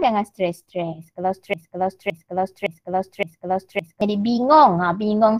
jangan stress stress kalau stress jadi bingung ha bingung